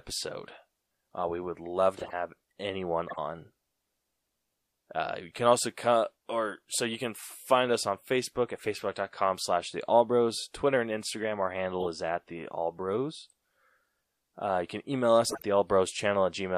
episode, uh, we would love to have anyone on. Uh, you can also come, or so you can find us on Facebook at facebook.com slash the Bros, Twitter and Instagram, our handle is at the Allbros. Uh, you can email us at the Bros channel at